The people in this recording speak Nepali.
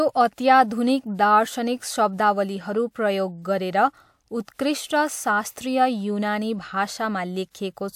अत्याधुनिक दार्शनिक शब्दावलीहरू प्रयोग गरेर उत्कृष्ट शास्त्रीय युनानी भाषामा लेखिएको